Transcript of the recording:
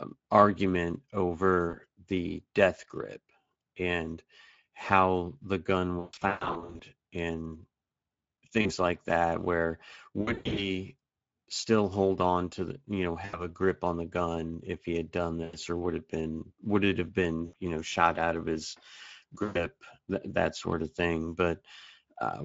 argument over the death grip and how the gun was found and things like that where would he still hold on to the you know have a grip on the gun if he had done this or would it been would it have been you know shot out of his grip th- that sort of thing but uh,